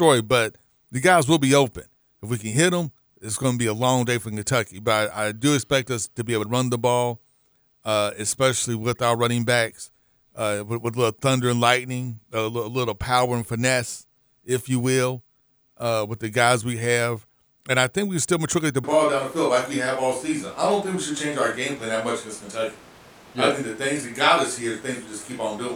story, but the guys will be open. If we can hit them, it's going to be a long day for Kentucky, but I, I, do expect us to be able to run the ball, uh, especially with our running backs, uh, with, with, a little thunder and lightning, a little, a little power and finesse, if you will, uh, with the guys we have. And I think we still matriculate the ball down the field like we have all season. I don't think we should change our game plan that much against Kentucky. Yeah. I think the things that got us here, things we just keep on doing.